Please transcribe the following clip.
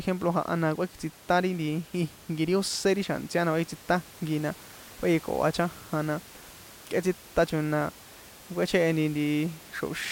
ejemplo janhan na kuekitsitan ri ijnki ri ósé ri xja̱ntsia na kuekjitsitán ijnki na kuekjikoa̱ chajan na kꞌuétsitachoni na kꞌuécheheni nti xro̱xé